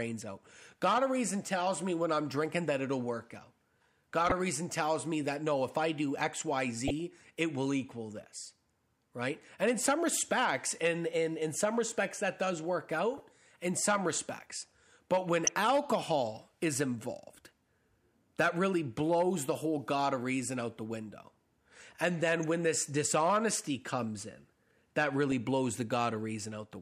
brains out. God of reason tells me when I'm drinking that it'll work out. God of reason tells me that no, if I do X, Y, Z, it will equal this. Right? And in some respects, and in, in, in some respects, that does work out, in some respects. But when alcohol is involved, that really blows the whole God of reason out the window. And then when this dishonesty comes in, that really blows the God of Reason out the